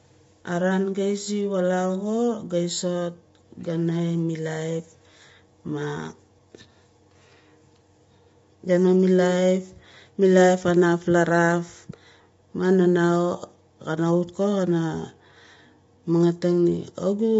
Araan ga izi walau xo gana imilaif ma gana milaif kanaf laraf ma nana kan wut ko kana mangaating ni kawit gu